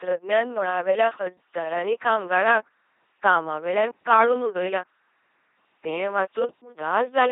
तंत्रज्ञान मळावेल्या हज्जारांनी कामगारांक कामावेल्यान काडून उडयलां तें वाचून उदास जालें